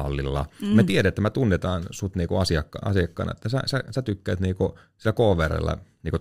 Mm. Me tiedetään, että me tunnetaan sut niinku asiakka- asiakkaana, että sä, sä, sä tykkäät niinku sillä KVRllä niinku